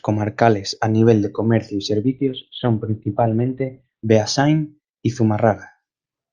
comarcales a nivel de comercio y servicios son principalmente Beasáin y Zumárraga.